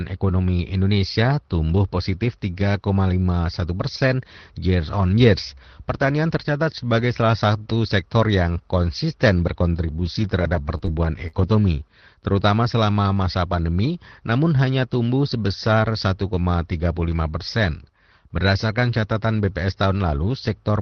ekonomi Indonesia tumbuh positif 3,51 persen year on years. Pertanian tercatat sebagai salah satu sektor yang konsisten berkontribusi terhadap pertumbuhan ekonomi, terutama selama masa pandemi, namun hanya tumbuh sebesar 1,35 persen. Berdasarkan catatan BPS tahun lalu, sektor